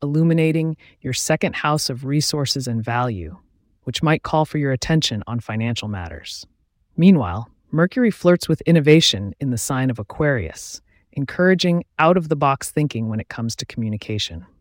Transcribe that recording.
illuminating your second house of resources and value, which might call for your attention on financial matters. Meanwhile, Mercury flirts with innovation in the sign of Aquarius, encouraging out of the box thinking when it comes to communication.